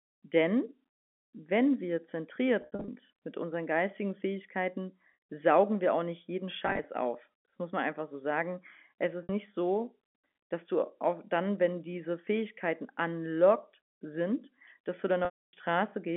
Denn wenn wir zentriert sind mit unseren geistigen Fähigkeiten, saugen wir auch nicht jeden Scheiß auf. Das muss man einfach so sagen. Es ist nicht so, dass du auf, dann, wenn diese Fähigkeiten unlocked sind, dass du dann Straße